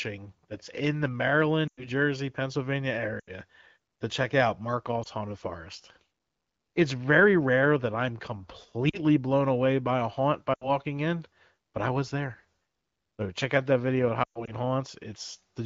watching that's in the Maryland, Jersey, Pennsylvania area to check out Markoff's Haunted Forest. It's very rare that I'm completely blown away by a haunt by walking in, but I was there. So check out that video at Halloween Haunts. It's did